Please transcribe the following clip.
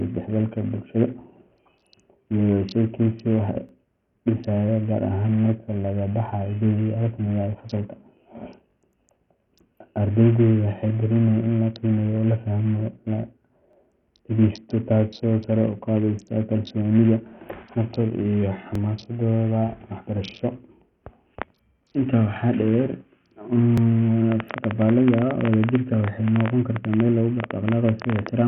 isdhexgalka bulsho iyo wada sheekaysi wax dhisaya, gaar ahaan marka laga baxo jawiga rasmiga ah ee fasalka. Ardaydu waxay dareemayaan in la qiimeeyo, la fahmo, lana dhegeysto, taasoo sare u qaadaysa kalsoonidooda naftooda iyo xamaasaddooda waxbarasho. Intaa waxaa dheer, qadada wadajirka ah waxay noqon kartaa meel lagu barto akhlaaqda, sida ixtiraamka,